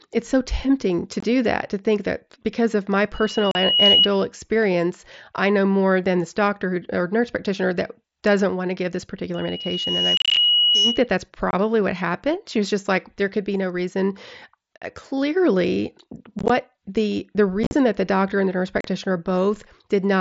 it's so tempting to do that to think that because of my personal an- anecdotal experience i know more than this doctor who, or nurse practitioner that doesn't want to give this particular medication and i think that that's probably what happened she was just like there could be no reason uh, clearly what the the reason that the doctor and the nurse practitioner both did not